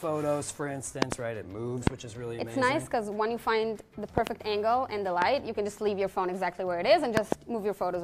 photos, for instance, right? It moves, which is really amazing. It's nice because when you find the perfect angle and the light, you can just leave your phone exactly where it is and just move your photos